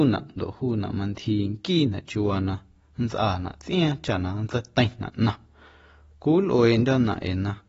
juunaꞌ ndoꞌ juunaꞌ mantyjii nquiinaꞌ chiuuwaa na nntsꞌaanaꞌ tsꞌiaaⁿ cha na nntseiteiⁿnaꞌ ꞌnaⁿ cwiwilꞌueeꞌndyo̱nnaꞌ ee na